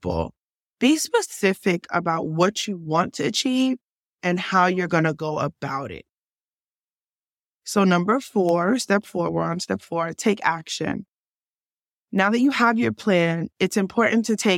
people. Be specific about what you want to achieve and how you're going to go about it. So, number four, step four, we're on step four take action. Now that you have your plan, it's important to take